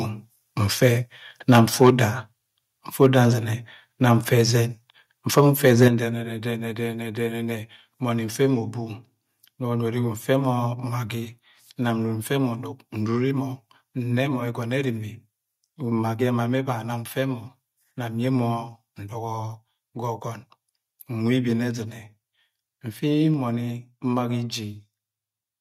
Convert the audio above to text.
nfe, nam nfẹ uda, nfẹ uda nzinẹ, nam nfe̱ ẹzẹn. Nfẹ mọ ufẹ ẹzẹn dẹnẹnẹ, dẹnẹnẹ, dẹnẹnẹ, dẹnẹnẹ nboni nfe mo obu nam nfẹ mọ maggi, nam nọng nfẹ onọk nruri mọ, nne mo eojono yẹ erimi. Maggi ema mọ ẹba nam nfe mọ. Nam nye mọ ndọgọ ga ọgọn. Nwe ebene ezine, nsi nbọni mbaga iji.